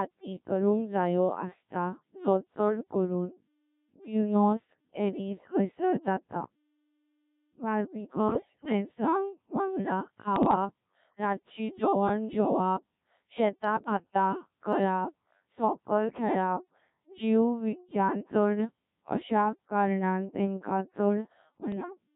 राति करुंग जायो असता जो चड करून ब्यूनस आयरेस हांसर जातां। बार्बेक्यूज फ्रेन्दसं वांग़डां खावप, रातच्या जोवणें जेवप, शेताभात करप, सॉकर खेळप, जीव विज्ञान चड असल्या कारणां तेंका चड मनाप।